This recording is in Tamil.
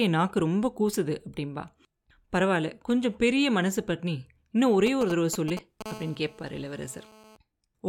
என் நாக்கு ரொம்ப கூசுது அப்படின்பா பரவாயில்ல கொஞ்சம் பெரிய மனசு பட்னி இன்னும் ஒரே ஒரு தடவை சொல்லு அப்படின்னு கேட்பார் இளவரசர்